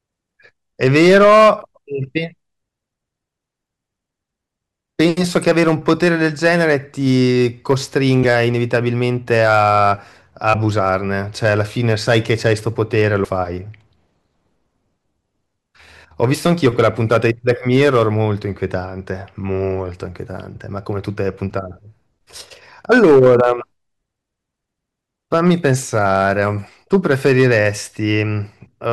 È vero, e pe- penso che avere un potere del genere ti costringa inevitabilmente a, a abusarne, cioè alla fine sai che c'hai sto potere, lo fai. Ho visto anch'io quella puntata di Black Mirror molto inquietante, molto inquietante, ma come tutte le puntate. Allora, fammi pensare, tu preferiresti eh,